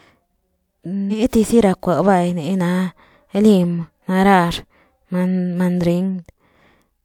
nieta sirakwabay nena limə narax man- mandrin